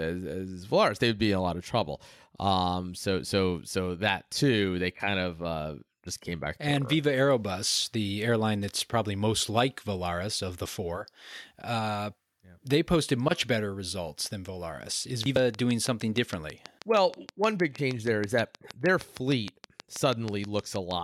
as, as they would be in a lot of trouble. Um, so so so that too, they kind of uh, just came back. And over. Viva Aerobus, the airline that's probably most like Volaris of the four, uh, yeah. they posted much better results than Volaris. Is Viva doing something differently? Well, one big change there is that their fleet suddenly looks a lot